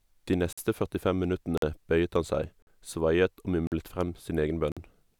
De neste 45 minuttene bøyet han seg, svaiet og mumlet frem sin egen bønn.